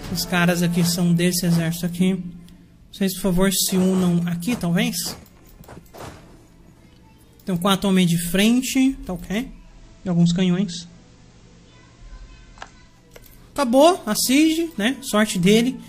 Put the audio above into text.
Esses caras aqui são desse exército aqui. Vocês, por favor, se unam aqui, talvez. Tem quatro homens de frente, tá ok. E alguns canhões. Acabou a siege, né? Sorte dele.